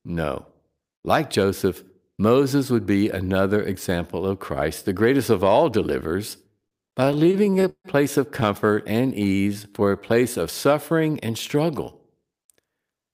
No. Like Joseph, Moses would be another example of Christ, the greatest of all deliverers, by leaving a place of comfort and ease for a place of suffering and struggle.